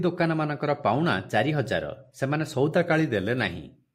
ଦୋକାନମାନଙ୍କର ପାଉଣା ଚାରିହଜାର, ସେମାନେ ସଉଦାକାଳି ଦେଲେ ନାହିଁ ।